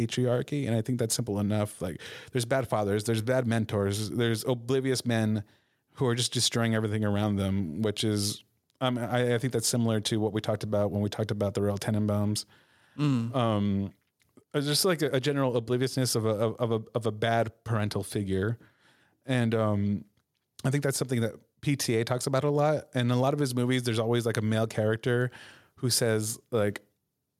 patriarchy and i think that's simple enough like there's bad fathers there's bad mentors there's oblivious men who are just destroying everything around them which is um, I, I think that's similar to what we talked about when we talked about the Royal Tenenbaums mm. um uh, just like a, general obliviousness of a of a of a bad parental figure, and um, I think that's something that PTA talks about a lot. And a lot of his movies, there's always like a male character who says like